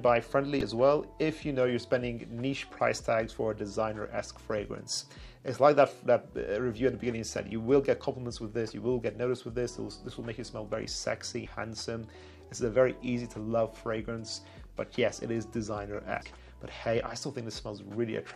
buy friendly as well if you know you're spending niche price tags for a designer-esque fragrance. It's like that, that uh, review at the beginning said, you will get compliments with this, you will get noticed with this, will, this will make you smell very sexy, handsome. It's a very easy to love fragrance, but yes, it is designer-esque. But hey, I still think this smells really